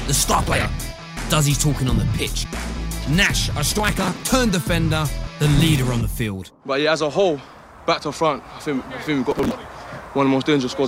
the star player, does he talking on the pitch. Nash, a striker, turned defender, the leader on the field. But yeah, as a whole, back to front, I think, I think we've got probably one of the most dangerous squads